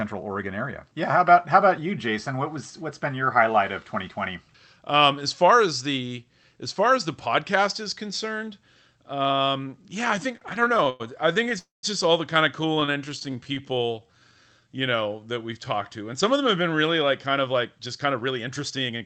central oregon area yeah how about how about you jason what was what's been your highlight of 2020 um, as far as the as far as the podcast is concerned um, yeah i think i don't know i think it's just all the kind of cool and interesting people you know that we've talked to and some of them have been really like kind of like just kind of really interesting and